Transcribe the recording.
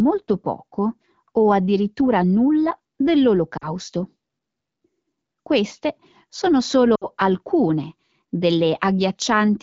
molto poco o addirittura nulla dell'olocausto. Queste sono solo alcune delle agghiaccianti